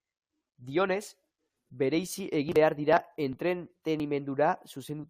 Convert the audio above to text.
Dioenez, bereizi egin behar dira entretenimendura zuzendutako